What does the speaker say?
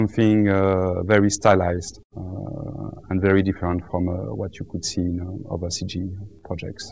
something uh, very stylized and very different from uh, what you could see in uh, other CG projects.